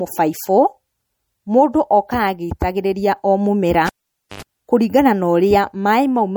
mũbaibũ, mũndu okaga agĩitĩrĩria o mũmera kũringana na ũrĩa maaĩ mau